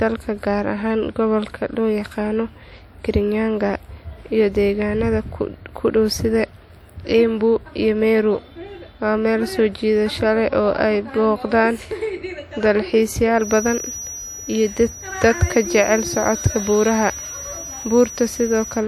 dalka gaar ahaan gobolka loo yaqaan kirinyaga iyo deegaannada ku dhow sida embu iyo meru. Waa meel soo jiidasho leh oo ay booqdaan dalxiisayaal badan iyo dadka jecel socodka buuraha. Buurtu sidoo kale